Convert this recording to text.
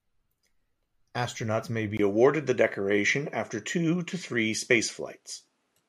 Astronauts may be awarded the decoration after two to three space flights.